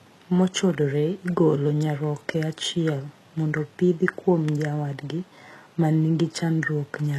mochodore igolo nyaroke achiel mondo pidhi kuom nyawadgi man kod chandruog